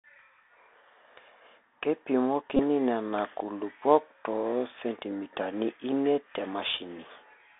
Keipomoki Nena kulupuok too sentimitani imiet te mashini.